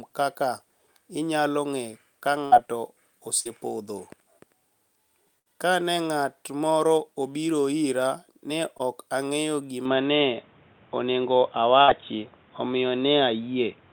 kaka iniyalo nig'e ka be nig'ato osepodho. Kani e nig'at moro obiro ira, ni e ok anig'eyo gima ni e oni ego awachi, omiyo ni e ayie.